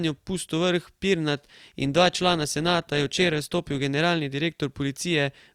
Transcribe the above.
Pustovrh Pirnat in dva člana senata je včeraj stopil generalni direktor policije